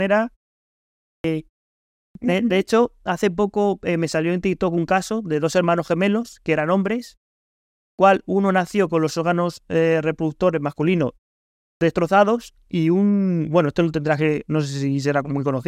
manera. Sí. De, hecho, hace poco eh, me salió en TikTok un caso de dos hermanos gemelos que eran hombres, cual uno nació con los órganos eh, reproductores masculinos destrozados y un, bueno, esto lo tendrás que, no sé si será muy conocido,